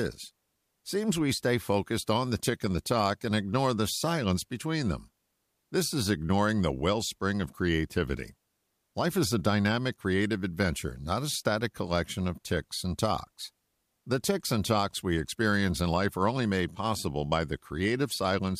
is. Seems we stay focused on the tick and the tock and ignore the silence between them. This is ignoring the wellspring of creativity. Life is a dynamic creative adventure, not a static collection of ticks and tocks. The ticks and tocks we experience in life are only made possible by the creative silence